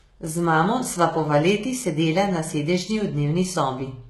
Z mamo sva po valeti sedela na sedežni v dnevni sobi.